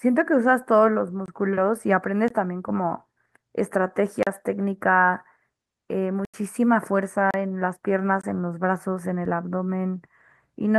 siento que usas todos los músculos y aprendes también como estrategias, técnica, eh, muchísima fuerza en las piernas, en los brazos, en el abdomen. Y no